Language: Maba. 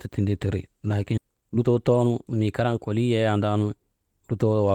ti tindi tiri, laakin lutoo too nu mii karan kolii yayandaa nu lutoo